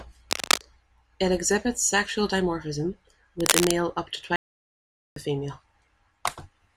It exhibits sexual dimorphism with the male up to twice female.